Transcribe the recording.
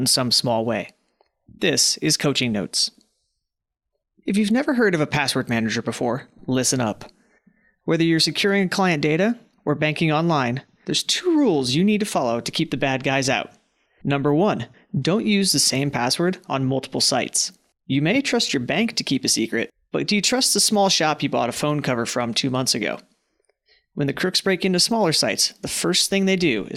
in some small way. This is Coaching Notes. If you've never heard of a password manager before, listen up. Whether you're securing client data or banking online, there's two rules you need to follow to keep the bad guys out. Number one, don't use the same password on multiple sites. You may trust your bank to keep a secret, but do you trust the small shop you bought a phone cover from two months ago? When the crooks break into smaller sites, the first thing they do is